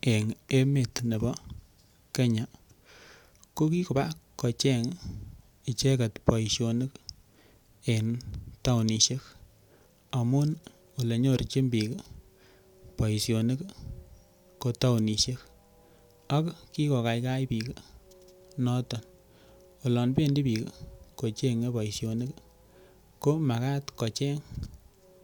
en emet nebo Kenya kogiba kocheng icheget boisionik en taonishek amun ele nyorjin biik boisionik ko taonishek ak kigokaikai biik noton olon bendi biik kocheng boisionik komagat kocheng